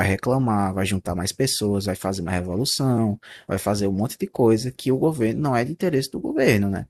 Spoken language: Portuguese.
reclamar, vai juntar mais pessoas, vai fazer uma revolução, vai fazer um monte de coisa que o governo não é de interesse do governo, né?